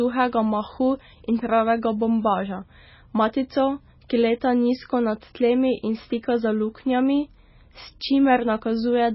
suhega mahu in pravega bombaža, matico, ki leta nizko nad tlemi in stika za luknjami, s čimer nakazuje,